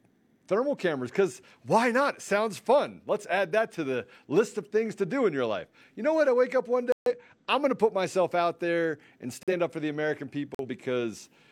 thermal cameras because why not? It sounds fun. Let's add that to the list of things to do in your life. You know what? I wake up one day, I'm going to put myself out there and stand up for the American people because